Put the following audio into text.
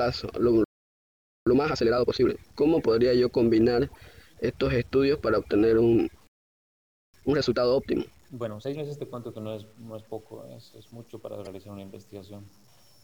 plazo, lo, más acelerado posible. ¿Cómo podría yo combinar estos estudios para obtener un, resultado óptimo? Bueno, seis meses te cuento que no es, poco, es mucho para realizar una investigación.